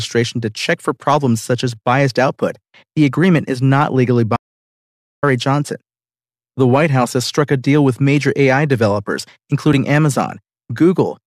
administration to check for problems such as biased output. The agreement is not legally binding, Khari Johnson. The White House has struck a deal with major AI developers, including Amazon, Google,